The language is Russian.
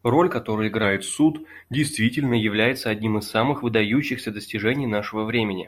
Роль, которую играет Суд, действительно является одним из самых выдающихся достижений нашего времени.